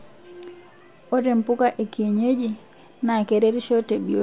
Ore mbuka e kienyejii na keretisho te